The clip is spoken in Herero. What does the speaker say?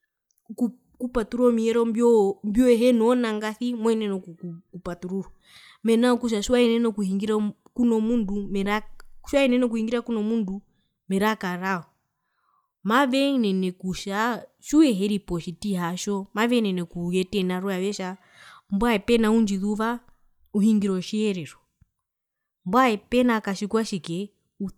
okukupaturura omiyero mbio mbio nangarasi kona kuyenena okupaturura mena rokutja tjiwaenene okuhingira kuno mundu meraka tjiwaenene okuhingira puna mundu meraka rao maveenene kutjaa tjiuheri potjitiha tjo maveenene okuyeta ena roye avetja mbwae pena undjizuva uhingira otjiherero mbwae pena katji kwatjike